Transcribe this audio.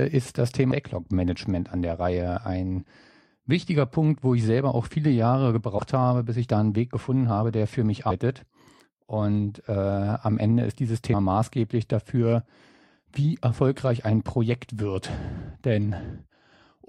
ist das Thema Backlog-Management an der Reihe. Ein wichtiger Punkt, wo ich selber auch viele Jahre gebraucht habe, bis ich da einen Weg gefunden habe, der für mich arbeitet. Und äh, am Ende ist dieses Thema maßgeblich dafür, wie erfolgreich ein Projekt wird. Denn